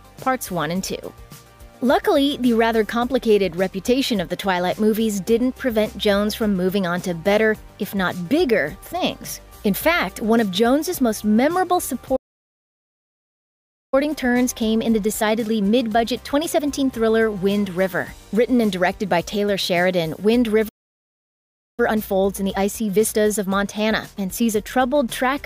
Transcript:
Parts 1 and 2. Luckily, the rather complicated reputation of the Twilight movies didn't prevent Jones from moving on to better, if not bigger, things. In fact, one of Jones's most memorable supporting turns came in the decidedly mid-budget 2017 thriller Wind River. Written and directed by Taylor Sheridan, Wind River unfolds in the icy vistas of Montana and sees a troubled tracker